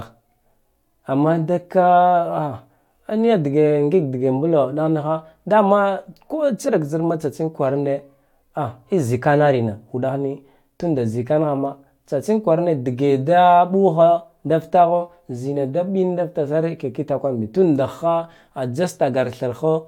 amma dikka eniya dige ngigdge mblau nagh nikha dama kou tserak zarma tsatsin kwarane ah ei zikanerena kudagh ni tunda zikanah ma tsatsin kwarane dge da ɓugha da fagho zina da ɓin da ftsare ke kitakwan bi tondagha ajas takara thrgho